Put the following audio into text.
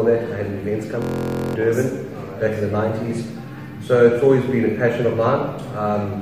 that, I had an events company Durban back in the 90s. So it's always been a passion of mine, um,